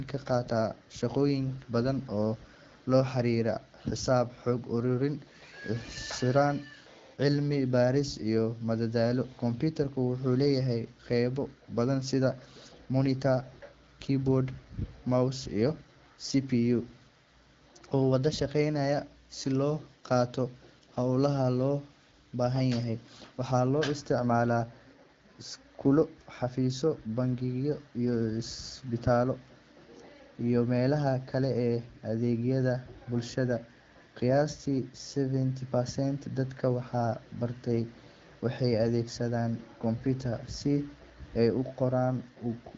ka qaataa shaqooyin badan oo la xiriira xisaab, xog ururin, isgaarsiin, cilmi baaris iyo madadaalo. Computer wuxuu leeyahay qaybo badan sida monitor, keyboard, mouse, iyo CPU oo wada shaqeynaya si loo qabto howlaha loo baahan yahay. Waxaa loo isticmaalaa iskuulo, xafiisyo, bangiyo, isbitaallo, iyo meelaha kale ee adeegyada bulshada. Qiyaastii seventy percent dadka wax bartay waxay adeegsadaan computer si ay u qoraan,